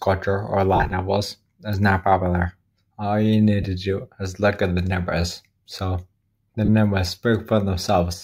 culture or light novels is not popular? All you need to do is look at the numbers. So, the numbers speak for themselves.